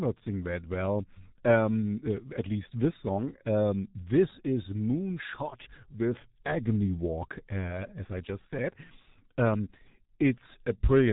cannot sing that well. Um, uh, at least this song. Um, this is Moonshot with Agony Walk, uh, as I just said. Um, it's a brilliant